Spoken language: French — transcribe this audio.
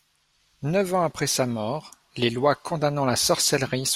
Neuf ans après sa mort, les lois condamnant la sorcellerie sont